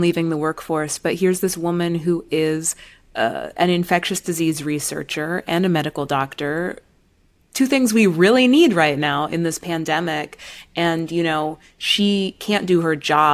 leaving the workforce, but here's this woman who is uh, an infectious disease researcher and a medical doctor. Two things we really need right now in this pandemic. And, you know, she can't do her job